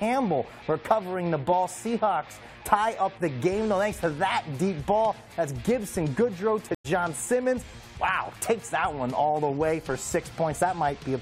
Campbell recovering the ball. Seahawks tie up the game, though, thanks to that deep ball. That's Gibson Goodrow to John Simmons. Wow, takes that one all the way for six points. That might be a